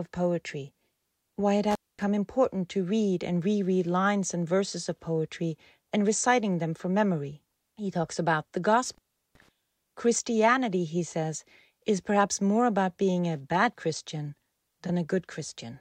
of poetry, why it has become important to read and reread lines and verses of poetry and reciting them from memory. He talks about the Gospels. Christianity, he says, is perhaps more about being a bad Christian than a good Christian.